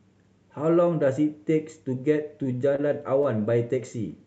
how long does it takes to get to Jalan Awan by taxi